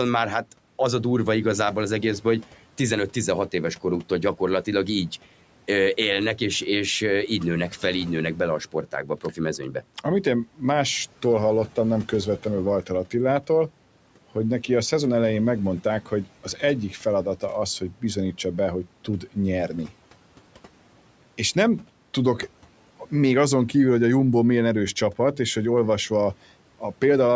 már hát az a durva igazából az egészben, hogy 15-16 éves koruktól gyakorlatilag így élnek, és, és így nőnek fel, így nőnek bele a sportákba, a profi mezőnybe. Amit én mástól hallottam, nem közvetlenül Walter Attilától, hogy neki a szezon elején megmondták, hogy az egyik feladata az, hogy bizonyítsa be, hogy tud nyerni. És nem tudok még azon kívül, hogy a Jumbo milyen erős csapat, és hogy olvasva a példa